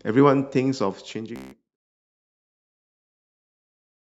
everyone thinks of changing the world but no one thinks of changing